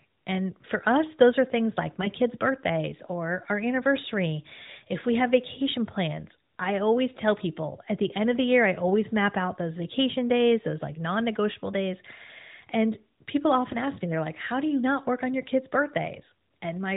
and for us, those are things like my kids' birthdays or our anniversary. If we have vacation plans, I always tell people at the end of the year, I always map out those vacation days, those like non negotiable days. And people often ask me, they're like, how do you not work on your kids' birthdays? And my